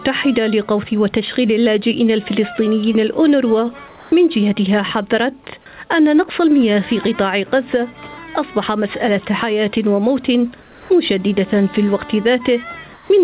المتحدة لقوث وتشغيل اللاجئين الفلسطينيين الأونروا من جهتها حذرت أن نقص المياه في قطاع غزة أصبح مسألة حياة وموت مشددة في الوقت ذاته من